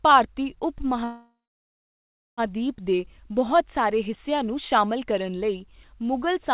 ਭਾਰਤੀ ਉਪ ਮਹਾਂਦੀਪ ਦੇ ਬਹੁਤ ਸਾਰੇ ਹਿੱਸਿਆਂ ਨੂੰ ਸ਼ਾਮਲ ਕਰਨ ਲਈ ਮੁਗਲ